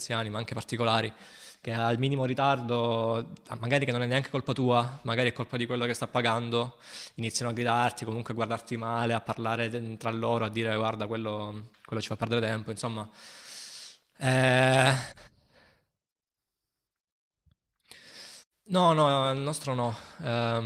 anziani, ma anche particolari, che al minimo ritardo, ah, magari che non è neanche colpa tua, magari è colpa di quello che sta pagando, iniziano a gridarti, comunque a guardarti male, a parlare de- tra loro, a dire guarda quello, quello ci fa perdere tempo, insomma. Eh, No, no, il nostro no. Ehm,